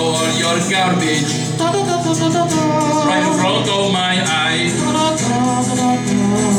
all your garbage Right in front of my eyes